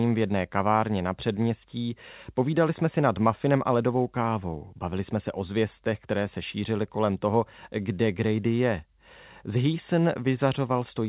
v jedné kavárně na předměstí, povídali jsme si nad mafinem a ledovou kávou. Bavili jsme se o zvěstech, které se šířily kolem toho, kde Grady je. Z Heesen vyzařoval